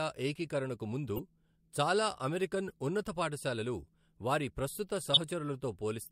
ఏకీకరణకు ముందు, చాలా అమెరికన్ ఉన్నత పాఠశాలలు వారి ప్రస్తుత సహచరులతో పోలిస్తే